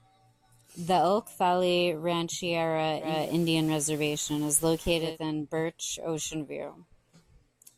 The Elk Valley Rancheria Indian reservation is located within Bertsch-Oceanview.